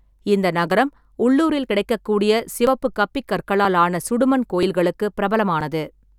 இந்த நகரம் உள்ளூரில் கிடைக்கக்கூடிய சிவப்பு கப்பிக்கற்களால் ஆன சுடுமண் கோயில்களுக்குப் பிரபலமானது.